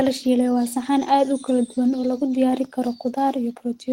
la shiilay waa saxan aad u kala duwan oo lagu diyaarin karo khudaar iyo borotiinno